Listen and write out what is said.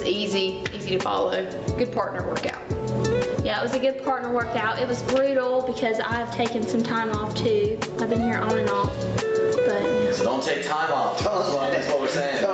easy, easy to follow. Good partner workout. Yeah, it was a good partner workout. It was brutal because I've taken some time off too. I've been here on and off so don't take time off. Don't that's, what, that's what we're saying.